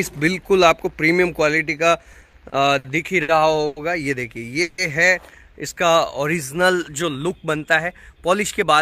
बिल्कुल आपको premium quality का दिख ही रहा होगा ये देखिए ये है इसका ओरिजिनल जो लुक बनता है पॉलिश के बाद